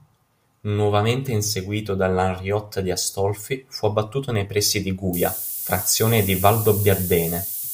Nuovamente inseguito dall'Hanriot di Astolfi fu abbattuto nei pressi di Guia, frazione di Valdobbiadene.